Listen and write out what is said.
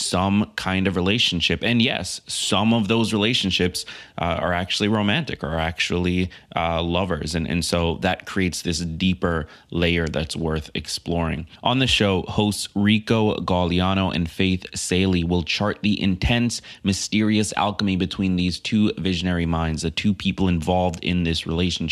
some kind of relationship. And yes, some of those relationships uh, are actually romantic, are actually uh, lovers. And, and so that creates this deeper layer that's worth exploring. On the show, hosts Rico Gagliano and Faith Salie will chart the intense, mysterious alchemy alchemy between these two visionary minds, the two people involved in this relationship.